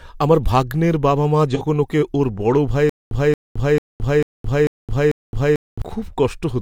আমার ভাগ্নের বাবা মা যখন ওকে ওর বড় ভাইয়ের খুব কষ্ট হত